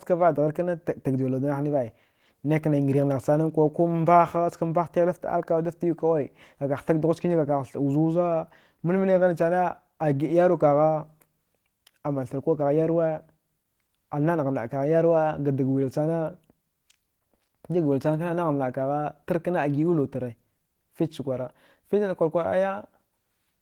ska vaɗdghar kana tagdawilwan nahaniva ai naikanai nghrighnagh sanankwa ko mbaha ska mbahtigh dafta aldafta yau kawai kakagh tadghuchane kakagh wuzuzza mannemanne ghanisane giɗa yarwa kagha, amanthra kuɗkagh yarwa a naɗngha naɗkagh yarwa gatag wil sana dagwil sanakna a naɗngha naɗ kagha, tarkna a giɗu lwa tare fich cha kwara fichna da kwarka kwara